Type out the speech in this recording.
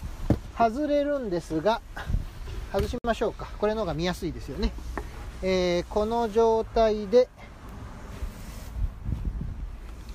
外れるんですが、外しましょうかこれの方が見やすいですよね、えー、この状態で